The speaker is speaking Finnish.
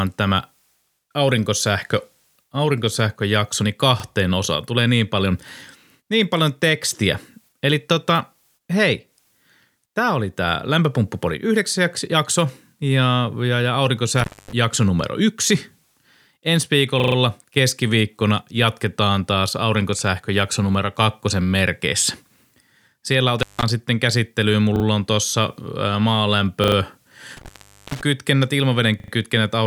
tämä aurinkosähkö, aurinkosähköjaksoni kahteen osaan. Tulee niin paljon, niin paljon tekstiä. Eli tota, hei, tämä oli tämä lämpöpumppupoli 9 jakso ja, ja, ja aurinkosähköjakso numero yksi. Ensi viikolla keskiviikkona jatketaan taas aurinkosähköjakso numero kakkosen merkeissä – siellä otetaan sitten käsittelyyn, mulla on tuossa maalämpö, kytkennät, ilmaveden kytkennät